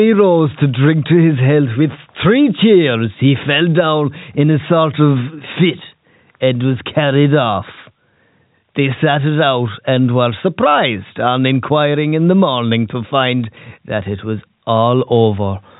rose to drink to his health with three cheers, he fell down in a sort of fit and was carried off. They sat it out and were surprised on inquiring in the morning to find that it was all over